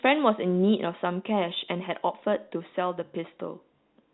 friend was in need of some cash and had offered to sell the pistol